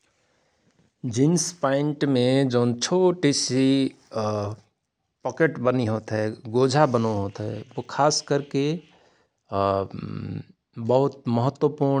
जीन्स पाईन्टमे जौन छोटिसि पकेट बनि होत हय गोझा बनो होत हय बो खास करके उम बहुत महत्वपूर्ण